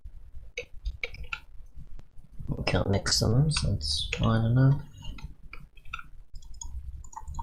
We can't mix them, so that's fine enough.